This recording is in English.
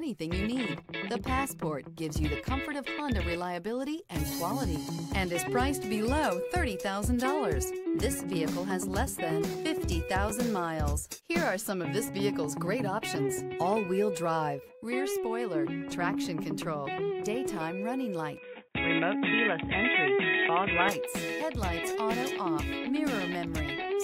anything you need. The Passport gives you the comfort of Honda reliability and quality and is priced below $30,000. This vehicle has less than 50,000 miles. Here are some of this vehicle's great options. All-wheel drive, rear spoiler, traction control, daytime running lights, remote keyless entry, fog lights, headlights auto off, mirror memory,